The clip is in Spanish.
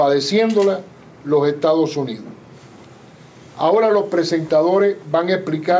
padeciéndola los Estados Unidos. Ahora los presentadores van a explicar